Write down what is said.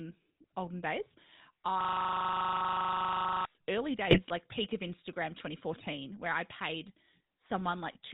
olden days. I early days like peak of Instagram 2014 where I paid someone like